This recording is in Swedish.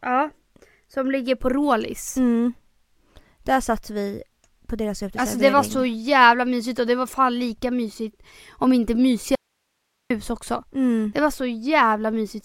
Ja, som ligger på Rålis. Mm. Där satt vi på deras uteservering. Alltså det var så jävla mysigt och det var fan lika mysigt om inte mysigare inomhus också. Mm. Det var så jävla mysigt